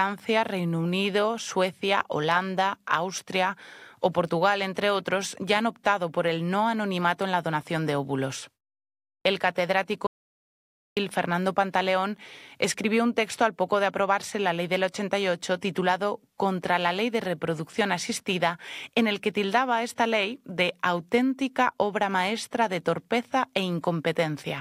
Francia, Reino Unido, Suecia, Holanda, Austria o Portugal, entre otros, ya han optado por el no anonimato en la donación de óvulos el catedrático Civil Fernando Pantaleón escribió un texto al poco de aprobarse la ley del 88 titulado Contra la ley de reproducción asistida, en el que tildaba esta ley de auténtica obra maestra de torpeza e incompetencia.